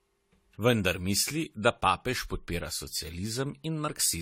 Vendar misli, da papež podpira socializem in marksizem.